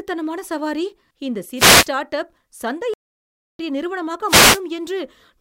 காட்டுத்தனமான சவாரி! இந்த சிறிய ஸ்டார்ட்அப் சந்தையில் பெரிய நிறுவனமாக மாறும் என்று